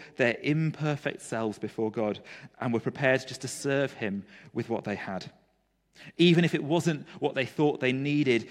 their imperfect selves before God and were prepared just to serve Him with what they had. Even if it wasn't what they thought they needed